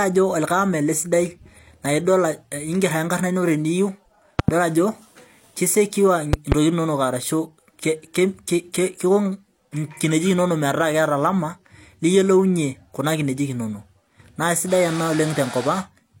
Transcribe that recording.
ajo olikae ama ele sidai laa inger ake enkarna ino teniyieu idol ajo keisecure intokitin inonok keiko inkineji inonok metaa keeta olama niyiolounye inkineji inonok. Eisapuk enasiai tenkop ang